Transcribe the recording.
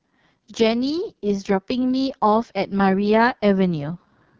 Jannie is dropping me off at Maria Avenue